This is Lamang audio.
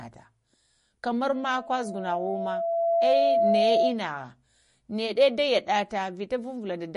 sanata kamar makwar, zugunaghə wuwumə əe naya innəgha, nəɗa dayaɗata vita vuŋvula